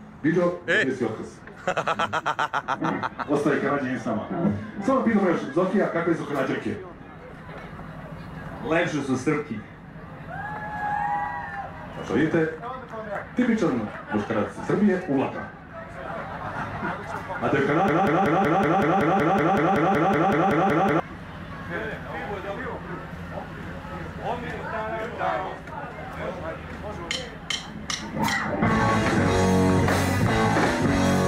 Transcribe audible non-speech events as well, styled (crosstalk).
Biđo, gdje e. si otkaz. (laughs) Ostaje krađe i Samo pitam još, Zofija, kakve su krađake? Lepše su srpki. Pa što vidite, tipičan muškarac Srbije u vlaka. A da je Kanadi, Ovo